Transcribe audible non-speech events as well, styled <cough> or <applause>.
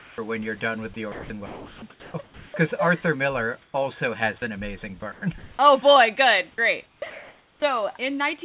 when you're done with the Orson Welles one though, because Arthur Miller also has an amazing burn. <laughs> Oh boy, good, great. So in